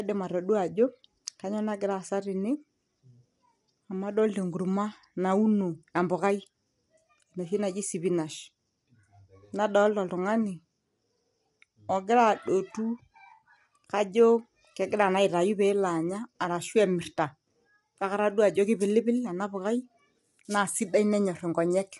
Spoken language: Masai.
kaidim atodua ajo kanyoo nagira aasa tene amu adolta enkurma nauno empukai enoshi naji sipinash nadolta oltung'ani ogira adotu kajo kegira naa aitayu peelo anya ashu emirrta kake atadua ajo kipilipil ena pukai naa sidai nenyorr inkonyek